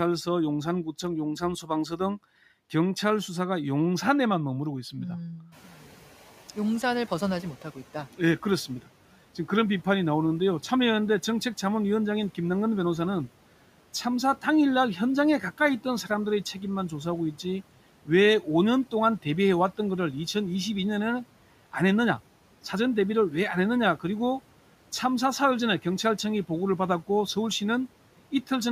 용산구청, 용산소방서 등 경찰 수사가 용산에만 머무르고 있습니다. 음, 음. 용산을 벗어나지 못하고 있다. 예, 네, 그렇습니다. 지금 그런 비판이 나오는데요. 참여연대 정책자문위원장인 김남근 변호사는 참사 당일날 현장에 가까이 있던 사람들의 책임만 조사하고 있지 왜 5년 동안 대비해 왔던 것을 2022년에는 안 했느냐? 사전 대비를 왜 안 했느냐? 그리고 참사 사흘 전에 경찰청이 보고를 받았고 서울시는 이틀 전에